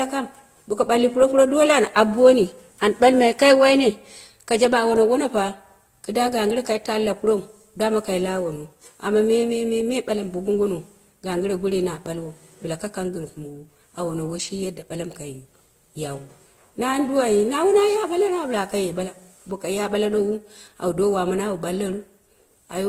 kam, buka ɓalli puropuro dole an abbooni a ɓalmai, kai waine, ka jaɓe awona wonofa kɨda ganggɨre kai taghɨlla puro dama kai la awono amma mememe balam bo gonggono, ganggɨre me ɓalai na ɓalwow ka kanghi gɨn komowo, awono woi shi yadda ɓalam kai yau. Nangda? O na wono ya bala awo kaye ɓala, bowo kai ɓalau ge ha awo do wa mono awu ɓalloru, ai wu